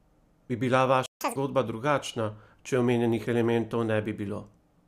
Bi bila vaša zgodba drugačna, če omenjenih elementov ne bi bilo?